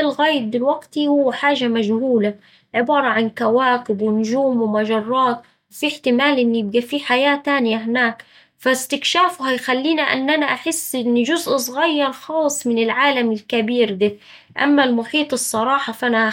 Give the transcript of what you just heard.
لغاية دلوقت هو حاجة مجهولة عبارة عن كواكب ونجوم ومجرات، فيه احتمال إن يبقا فيه حياة تانية هناك، فاستكشافه هيخليني إن أنا أحس إني جزء صغير خالص من العالم الكبير ده. أما المحيط الصراحة فأنا